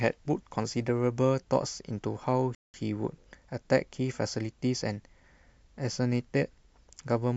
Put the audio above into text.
had put considerable thoughts into how he would attack key facilities and assassinate government